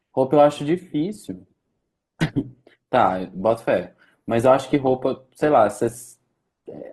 roupa eu acho difícil. Tá, boto fé. Mas eu acho que roupa, sei lá, você